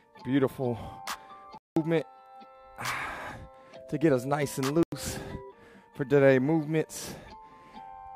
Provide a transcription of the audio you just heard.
Beautiful movement to get us nice and loose for today's movements.